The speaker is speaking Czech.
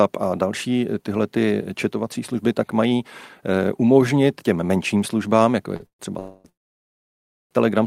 a další tyhle ty četovací služby, tak mají umožnit těm menším službám, jako je třeba Telegram